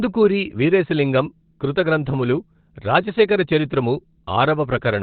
కందుకూరి వీరేశలింగం కృత గ్రంథములు రాజశేఖర చరిత్రము ఆరవ ప్రకరణము